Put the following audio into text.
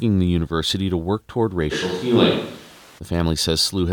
the university to work toward racial healing. The family says SLU has